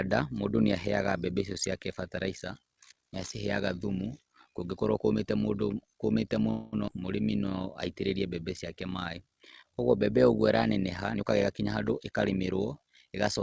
mũndũ nĩ aheaga mbembe icio ciake bataraica , nĩ aciheaga thumu kũngĩkorwo kũmĩte mũndũ , kũmĩte mũno mũrĩmi no aitĩrĩrie mbembe ciake maaĩ , kũgwo mbembe o ũgwo ĩraneneha nĩ yukaga ĩgakinya handũ ĩkarĩmĩrwo,